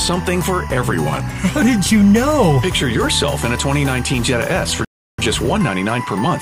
something for everyone. How did you know? Picture yourself in a 2019 Jetta S for just $199 per month,